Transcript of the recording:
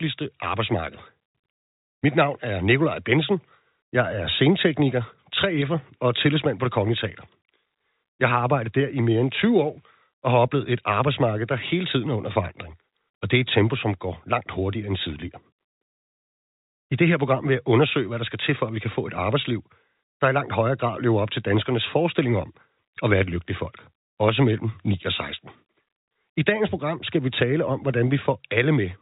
Lykkeligste Arbejdsmarked. Mit navn er Nikolaj Bensen. Jeg er scenetekniker 3F'er og tillidsmand på det kongelige teater. Jeg har arbejdet der i mere end 20 år, og har oplevet et arbejdsmarked, der hele tiden er under forandring. Og det er et tempo, som går langt hurtigere end tidligere. I det her program vil jeg undersøge, hvad der skal til for, at vi kan få et arbejdsliv, der i langt højere grad lever op til danskernes forestilling om at være et lykkeligt folk. Også mellem 9 og 16. I dagens program skal vi tale om, hvordan vi får alle med